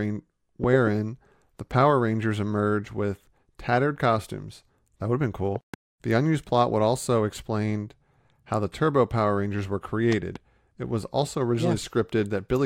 Ran- wherein the Power Rangers emerge with tattered costumes. That would have been cool. The unused plot would also explain how the Turbo Power Rangers were created. It was also originally yeah. scripted that Billy